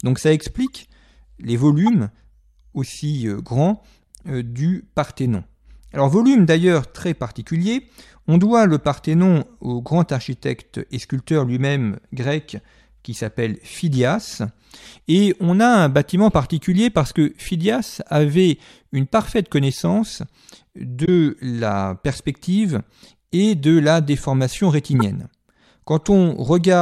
Donc ça explique les volumes aussi grands du Parthénon. Alors volume d'ailleurs très particulier, on doit le Parthénon au grand architecte et sculpteur lui-même grec qui s'appelle Phidias. Et on a un bâtiment particulier parce que Phidias avait une parfaite connaissance de la perspective et de la déformation rétinienne. Quand on regarde